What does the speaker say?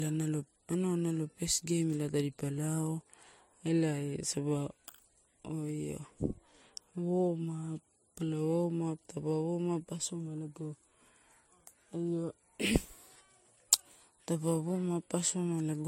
nalo, anua first game ela tadipa lao, elae saba, o io warmup, pa lo warmup. Taupa warmup aso ma lago io taupa warmup asoma lago